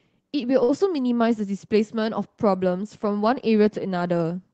it will also minimise the displacement of problems from one area to another